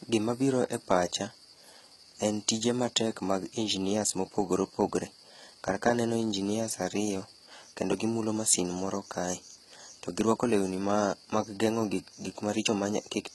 Gimabiro e pacha en tije matek mag engineers mopogore opogore. Kar ka aneno engineers ariyo kendo gimulo masin moro kae, to girwako lewni mag geng'o gik maricho